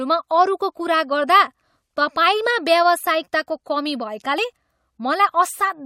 अरूको कुरा गर्दा तपाईँमा व्यावसायिकताको कमी भएकाले मलाई असाध्यै